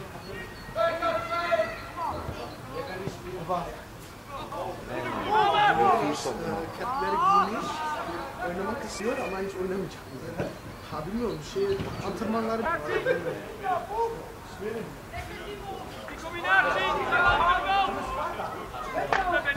mübarek. Nefis kıyafetleri giymiş, oynamak istiyor ama hiç oynamayacak. Ha bilmiyorum, şey, antrenmanları söylemedi.